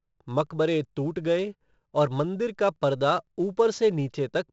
मकबरे टूट गए और मंदिर का पर्दा ऊपर से नीचे तक